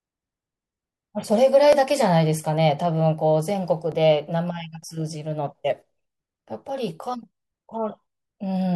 それぐらいだけじゃないですかね。多分こう全国で名前が通じるのって。やっぱりか、か、う